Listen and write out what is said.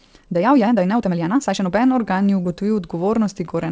Dejal je, da je neutemeljena, saj še noben organ ni ugotovil odgovornosti